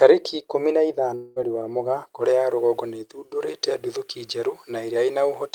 Tarĩki ikũmi na ithano wa Mugaa, Korea ya rũgongo nĩ ĩthundũrite nduthũki njerũ na ĩria ĩna ũhoti